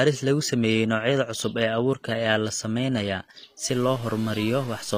baaris lagu sameeyay noocyada cusub ee abuurka ayaa la sameynayaa si loo horumariyo wax soo